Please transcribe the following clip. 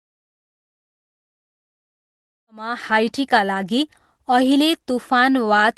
सीमाबाट Port au प्रिन्ससम्म हाइटीका लागि अहिले तुफान वाच